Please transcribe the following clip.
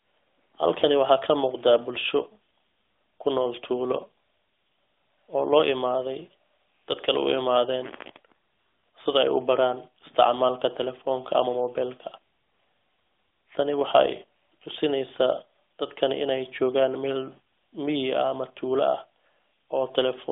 Halkani waxaa kamuqda bulsho kunool tuulo oo lo imaday dad kale u imadeen siday u baran isticmaalka telefonka ama mobelka. Tani waxay tusinaysa dadkan inay joogan mel miyi ah ama tuula ah oo telefonka